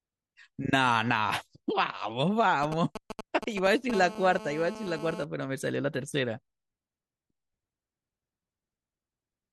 No, no. Vamos, vamos. Iba a decir la cuarta, iba a decir la cuarta, pero me salió la tercera.